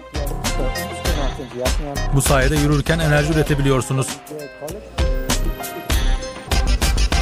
Bu sayede yürürken enerji üretebiliyorsunuz.